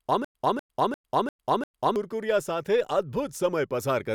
કુરકુરિયા સાથે અદ્ભુત સમય પસાર